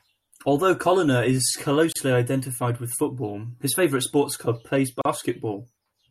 Although Collina is closely identified with football, his favourite sports club plays basketball.